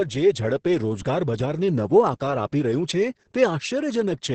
જે ઝડપે રોજગાર બજારને નવો આકાર આપી રહ્યું છે, તે આશ્ચર્યજનક છે.